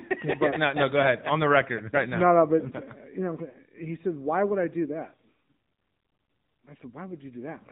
but, no, no, go ahead on the record right now. No, no, but uh, you know, he says, why would I do that? I said, why would you do that?